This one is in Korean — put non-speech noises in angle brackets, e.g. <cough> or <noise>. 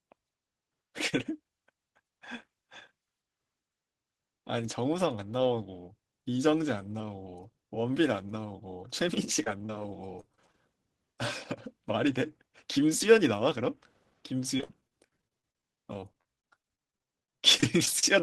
<laughs> 그래? 아니 정우성 안 나오고 이정재 안 나오고 원빈 안 나오고 최민식 안 나오고 말이 돼? 김수현이 나와 그럼? 김수현? 어 <laughs> 김수현